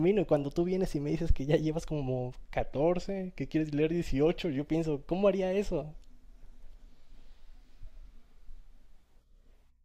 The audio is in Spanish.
termino. Y cuando tú vienes y me dices que ya llevas como 14 que quieres leer 18 yo pienso, ¿cómo haría eso?